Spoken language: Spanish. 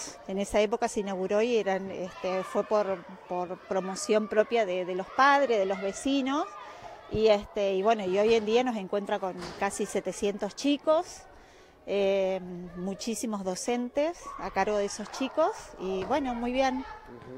En esa época se inauguró y eran, este, fue por, promoción propia de, los padres, de los vecinos. Y, este, y bueno, y hoy en día nos encuentra con casi 700 chicos. Eh, muchísimos docentes a cargo de esos chicos y bueno, muy bien.